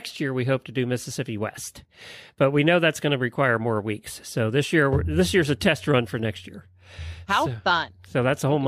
next year we hope to do Mississippi West. But we know that's going to require more weeks. So this year, this year's a test run for next year. How so, fun. So that's the whole